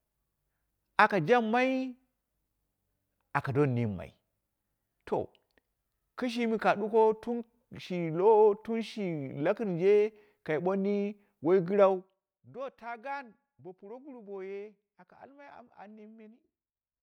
aka jabmai akado neemmai to kɨshi mi ka duko tun shi lowo, tun shi lakɨrje, kai balni wai gɨrau do taa gaan bo proguru boye aka almai an a niimemi